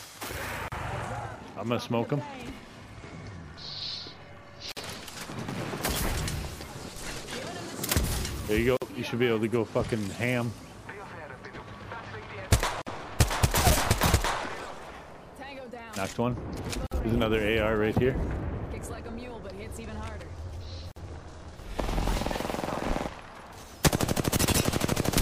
I'm gonna smoke him. There you go. You should be able to go fucking ham. Knocked one. There's another AR right here. Kicks like a mule, but hits even harder.